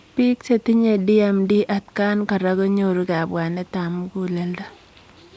Piik chetinye DMD atakaan koraa konyoruu kabwaneet ap muguleldo